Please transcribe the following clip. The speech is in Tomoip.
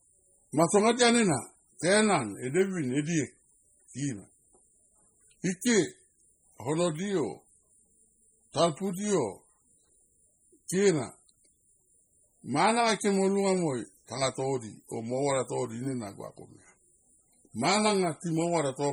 ma tonga dian ena, tenan, edevin, ediek tina ike horo di oh talpu ot di o kena mana nga ke mo lunga moi kanga to di o mo va tato di nena gua komia na ma, mana nga ti mo vato